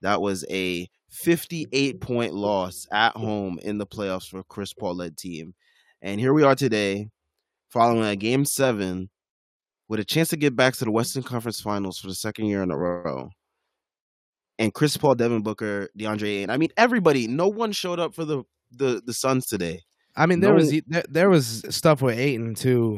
That was a 58 point loss at home in the playoffs for Chris Paul led team. And here we are today, following a game seven with a chance to get back to the Western Conference Finals for the second year in a row. And Chris Paul, Devin Booker, DeAndre Ayton. I mean, everybody. No one showed up for the the the Suns today. I mean, there no, was there, there, was stuff with Ayton too.